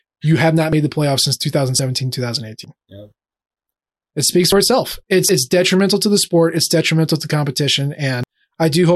you have not made the playoffs since 2017, 2018. Yep. It speaks for itself. It's it's detrimental to the sport. It's detrimental to competition, and I do hope